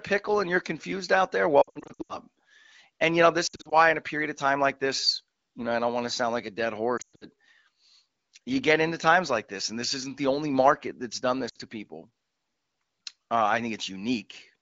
pickle and you're confused out there, welcome to the club. And, you know, this is why in a period of time like this, you know, I don't want to sound like a dead horse, but you get into times like this, and this isn't the only market that's done this to people. Uh, I think it's unique